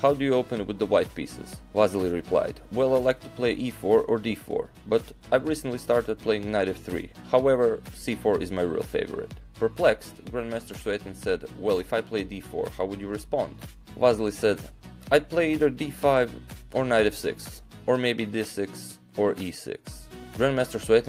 how do you open with the white pieces? Vasily replied, Well, I like to play e4 or d4, but I've recently started playing knight f3, however, c4 is my real favorite. Perplexed, Grandmaster Suetin said, Well, if I play d4, how would you respond? Vasily said, I'd play either d5 or knight f6, or maybe d6 or e6. Grandmaster Suetin